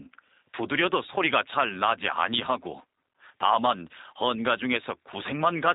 두드려도 소리가 잘 나지 아니하고 다만 헌가 중에서 구색만